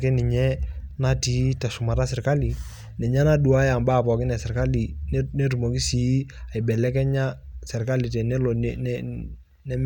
ninye natii teshumata sirkali. ninye naduaaya mbaa pookin esirkali netumoki sii aibelekenya sirkali tenelo